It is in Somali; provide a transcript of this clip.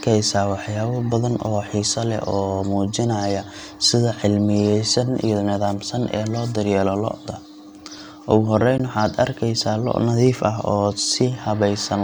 arkeysaa waxyaabo badan oo xiiso leh oo muujinaya sida cilmiyaysan iyo nidaamsan ee loo daryeelo lo’da. Ugu horreyn, waxaad arkaysaa lo’ nadiif ah oo si habaysan